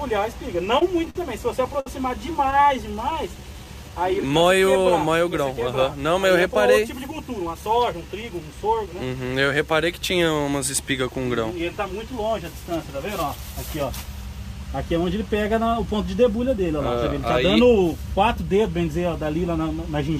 debulhar a espiga. Não muito também, se você aproximar demais, demais, aí moe o, moe o grão. Uhum. Não, mas aí eu é reparei. Outro tipo de cultura, uma soja, um trigo, um sorgo, né? Uhum. Eu reparei que tinha umas espigas com grão. E ele tá muito longe a distância, tá vendo? Ó, aqui, ó. Aqui é onde ele pega na, o ponto de debulha dele, ó. Ah, ele tá aí... dando quatro dedos, bem dizer, ó, dali lá na, na